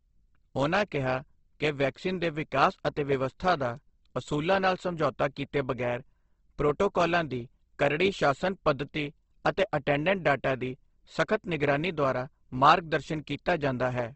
ਉਨ੍ਹਾਂ ਕਿਹਾ ਕਿ ਵੈਕਸੀਨ ਦੇ ਵਿਕਾਸ ਅਤੇ ਵਿਵਸਥਾ ਦਾ, ਅਸੂਲਾਂ ਨਾਲ ਸਮਝੌਤਾ ਕੀਤੇ ਬਗ਼ੈਰ ਪ੍ਰੋਟੋਕਾਲਾਂ ਦੀ ਕਰੜੀ ਸ਼ਾਸਨ ਪੱਧਤੀ ਅਤੇ ਅਟੈਂਡੈਂਟ ਡਾਟਾ ਦੀ ਸਖ਼ਤ ਨਿਗਰਾਨੀ ਦੁਆਰਾ ਮਾਰਗ ਦਰਸ਼ਨ ਕੀਤਾ ਜਾਂਦਾ ਹੈ।